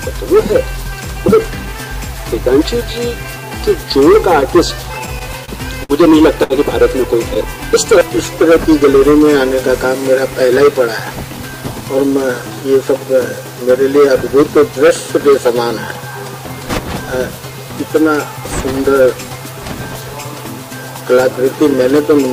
करते तो हैं। वो है वेदांशी जी के जोड़ का आर्टिस्ट मुझे नहीं लगता कि भारत में कोई है इस तरह इस तरह की गैलरी में आने का काम मेरा पहला ही पड़ा है और मैं ये सब मेरे लिए अद्भुत दृश्य के समान है इतना सुंदर कलाकृति मैंने तो